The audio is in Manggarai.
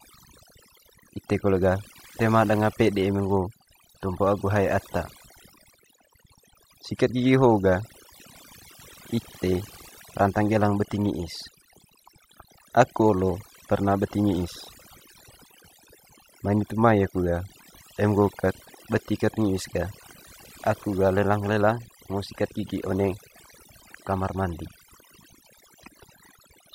ite kole gah toe ma danga pede eme nggo tombo agu hae ata. Sikat gigi ho gah ite rantang gelang beti ngi'is, aku olo perna beti ngi'is mai nitu mai aku ga nggo'o ket beti ket ngi'is ga aku ga lelang lelang ngo sikat gigi one kamar mandi.